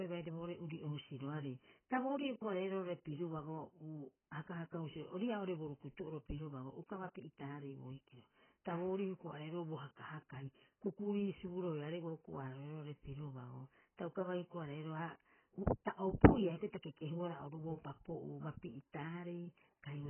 baire boo'ore urii'o husiroarei. Ta boorii huku- hareeroo ro pirubago uu hakahakasi. Ori ii'aa oo'ore bo rukutu'oro pirubago uka bapi'itaarei, boikiro ta boorii huku- hareeroo bo hakahakai, kukurii subu roheoarei ua huku- haaroeroo ro pirubago. Ta uka bai huku- hareeroo ha ta opuiia hioko'i ta kekehuara oru boo papo'uu bapi'itaarei kai bo